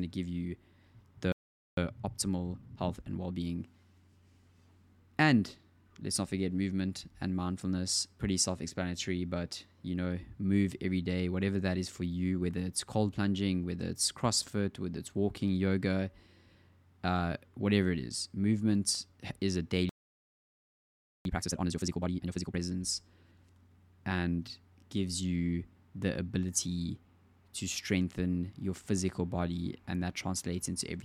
to give you the optimal health and well being. And let's not forget movement and mindfulness, pretty self explanatory, but you know, move every day, whatever that is for you, whether it's cold plunging, whether it's CrossFit, whether it's walking, yoga uh, whatever it is, movement is a daily practice that honors your physical body and your physical presence and gives you the ability to strengthen your physical body and that translates into